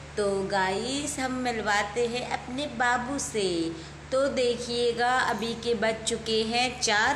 तो गाइस हम मिलवाते हैं अपने बाबू से तो देखिएगा अभी के बज चुके हैं चार